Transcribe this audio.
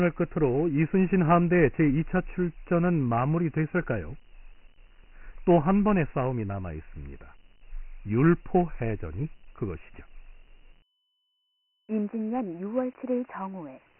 끝으로 이순신 함대의 제2차 출전은 마무리됐을까요? 또 한 번의 싸움이 남아 있습니다. 율포 해전이 그것이죠. 임진년 6월 7일 정오에